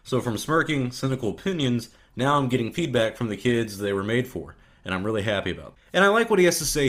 So from smirking, cynical opinions, now I'm getting feedback from the kids they were made for and I'm really happy about it. And I like what he has to say